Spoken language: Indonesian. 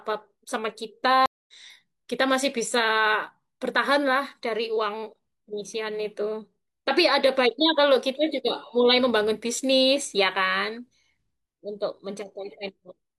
sama kita, kita masih bisa bertahan lah dari uang pengisian itu. Tapi ada baiknya kalau kita juga mulai membangun bisnis, ya kan? Untuk mencapai financial.